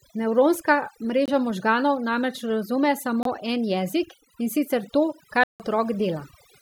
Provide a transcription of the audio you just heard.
Nevronska mreža možganov namreč razume samo en jezik, in sicer to, kar otrok dela.